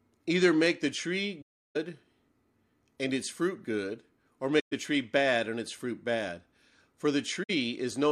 Either make the tree good and its fruit good, or make the tree bad and its fruit bad. For the tree is known